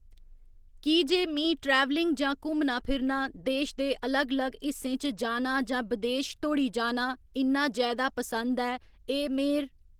की जे मीं ट्रैवलिंग जां घूमना फिरना देश दे अलग अलग हिस्सें च जाना जां विदेश धोड़ी जाना इ'न्ना जैदा पसंद ऐ एह् मेर